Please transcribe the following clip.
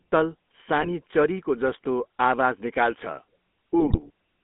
चित्तल सानी चरीको जस्तो आवाज निकाल्छ ऊउ!